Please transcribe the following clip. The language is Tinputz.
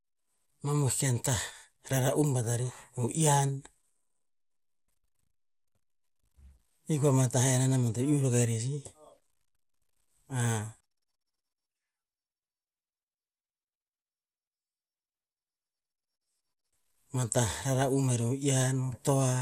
mamoih ken tah rara'um batari, o iyan i ko ama tah enn anamban to iuh raka reh sih. ma tah rara'um avu, iyan, toa,